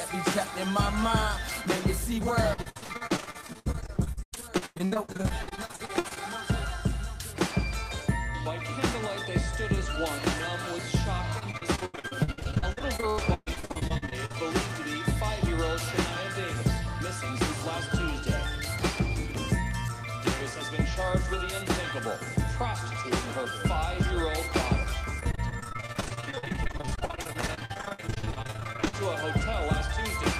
that be trapped in my mind. Man, you see world, you're no good.